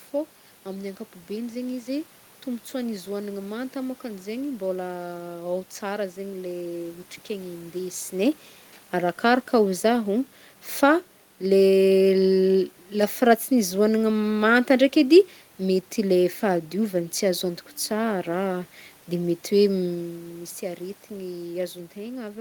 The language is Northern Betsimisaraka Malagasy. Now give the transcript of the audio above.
fô amin'ny ankapobeny zegny izy, tombotsoan'izy hoagniny manta môkany zegny, mbola ao tsara zegny otrik'aigna hindesigny, arakaraka hoy zaho fa le lafiratsin'izy hoagniny manta edy mety le fahadiovany tsy azo antoky tsara de mety hoe misy aretigny azon-tegna avy